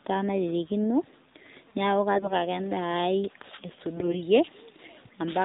nairirikino niaku kapik ake endaa ai, aisudorie, ampaka